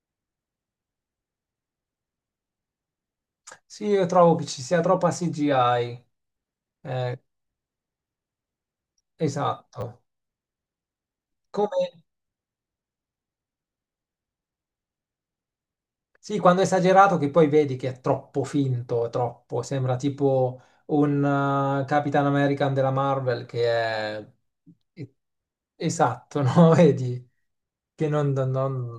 Sì, io trovo che ci sia troppa CGI. eh, esatto. Come Sì, quando è esagerato che poi vedi che è troppo finto, è troppo, sembra tipo un eh, Capitan American della Marvel che è è- esatto, no? Vedi che, non- non- non-